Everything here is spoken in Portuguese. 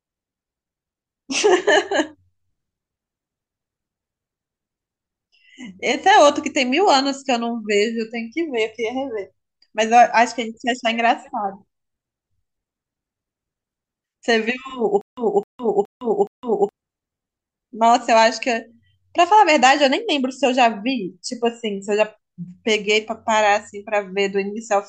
Esse é outro que tem mil anos que eu não vejo, eu tenho que ver, eu queria rever. Mas eu acho que a gente ia achar engraçado. Você viu o Nossa, eu acho que. Pra falar a verdade, eu nem lembro se eu já vi. Tipo assim, se eu já peguei pra parar assim pra ver do início ao